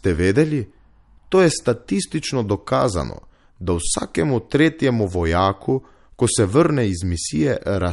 vedeli, to je statistično dokazano, da vsakemu tretjemu vojaku, ko se vrne iz misije,